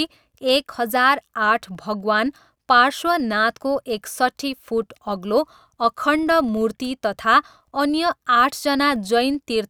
एक हजार आठ भगवान पार्श्वनाथको एकसट्ठी फुट अग्लो अखण्ड मूर्ति तथा अन्य आठजना जैन